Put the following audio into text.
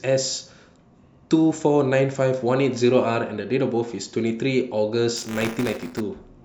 S two four nine five one eight Zero R and Date of birth IS twenty three August nineteen ninety two